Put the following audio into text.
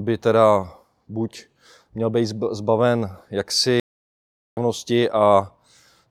by teda buď měl být zbaven jaksi právnosti a